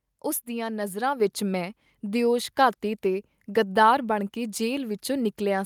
ਉਸ ਦੀਆਂ ਨਜ਼ਰਾਂ ਵਿਚ ਮੈਂ ਦਿਓਸ਼-ਘਾਤੀ ਤੇ ਗੱਦਾਰ ਬਣ ਕੇ ਜੇਲ੍ਹ ਵਿਚੋਂ ਨਿਕਲਿਆ